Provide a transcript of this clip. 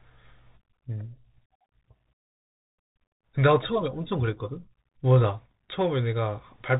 음. 근데 나 처음에 엄청 그랬거든? 맞아. 처음에 내가 발표하러